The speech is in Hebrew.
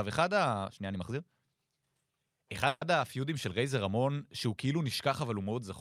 אחד ה... שנייה, אני מחזיר. אחד הפיודים של רייזר המון, שהוא כאילו נשכח אבל הוא מאוד